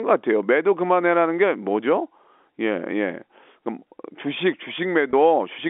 것 같아요. 매도 그만해라는 게 뭐죠? 예, 예. 그럼 주식, 주식 매도, 주식